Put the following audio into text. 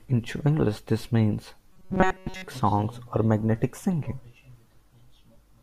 into English this means "Magnetic Songs" or "Magnetic Singing".